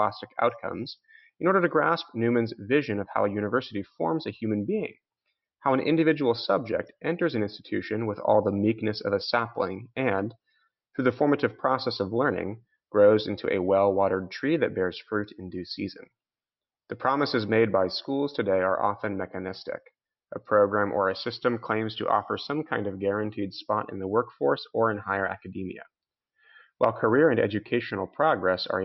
outcomes in order to grasp Newman's vision of how a university forms a human being how an individual subject enters an institution with all the meekness of a sapling and, through the formative process of learning, grows into a well watered tree that bears fruit in due season. The promises made by schools today are often mechanistic. A program or a system claims to offer some kind of guaranteed spot in the workforce or in higher academia. While career and educational progress are a